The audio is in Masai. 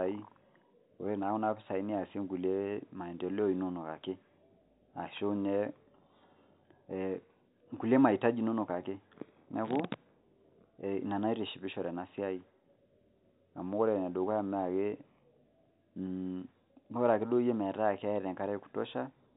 Ore naa kuna pisai niasie nkulie maendeleo inonok ake. Ashu inye kulie mahitaji inonok ake. Neeku, ina naitishipisho tenasiai. Amu ore enedukuya nake, ore ake duo yie metaa keeta enkare ekutosha,